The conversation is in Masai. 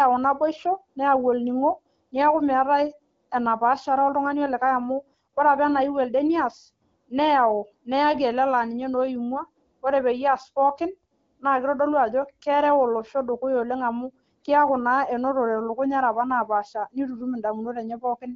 eyau naboisho, nayau olningo, neeku meeta enapaashare oltungani olikae amu wore apa enayieu elde neas, neyaki ele naa ninye naa oimua. Wore peyie eas pookin naa kitodolu ajo kerau olosho dukuya amu, keaku naa inotote ilukuny apa naapaasha nitutum indamunot enye pookin